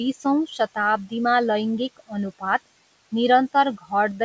बिसौँ शताब्दीमा लैङ्गिक अनुपात निरन्तर घट्दै